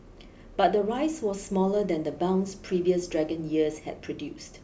but the rise was smaller than the bounce previous Dragon years had produced